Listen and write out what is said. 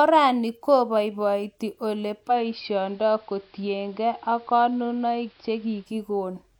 orani kobaibaite olegi baisiendo kotiengi konunoig chegigigon